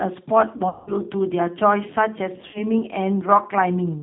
a sports module to their choice such as swimming and rock climbing